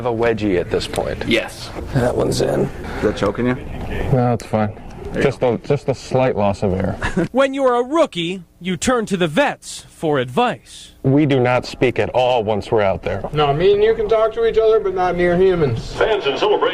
a wedgie at this point? Yes. That one's in. Is that choking you? No, it's fine. Just a just a slight loss of air. when you're a rookie, you turn to the vets for advice. We do not speak at all once we're out there. No, me and you can talk to each other, but not near humans. Fans and celebration.